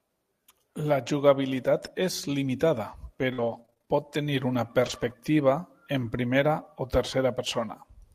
La jugabilitat és limitada, però pot tenir una perspectiva en primera o tercera persona.